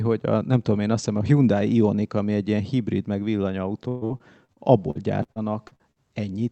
hogy a, nem tudom én, azt hiszem a Hyundai Ioniq, ami egy ilyen hibrid, meg villanyautó, abból gyártanak ennyit